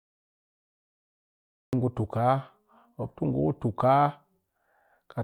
a tu kaa kat